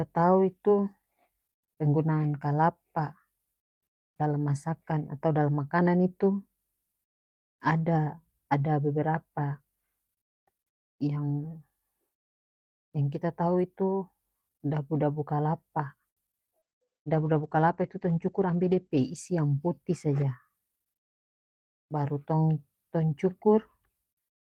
tau itu penggunaan kalapa dalam masakan atau dalam makanan itu ada-ada beberapa yang-yang kita tau itu dabu dabu kalapa dabu dabu kalapa itu tong cukur ambe dia pe isi yang putih saja baru tong-tong cukur